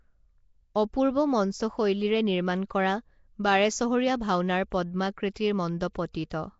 অপূৰ্ব মঞ্চ শৈলীৰে নিৰ্মাণ কৰা বাৰেচহৰীয়া ভাওনাৰ পদ্মাকৃতিৰ মণ্ডপটিত